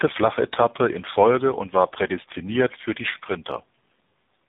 Flachetappe in Folge und war prädestiniert für die Sprinter.